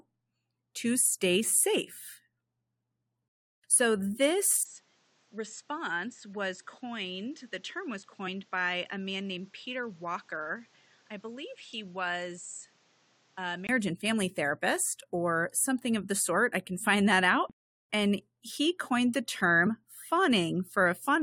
to stay safe. So this response was coined, the term was coined by a man named Peter Walker. I believe he was a marriage and family therapist or something of the sort. I can find that out. And he coined the term Fawning for a fawning